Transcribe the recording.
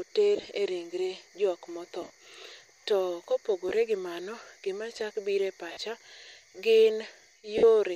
oter e ringre jok mothoo. To kopogore gi mano gimachak bire pacha gin yore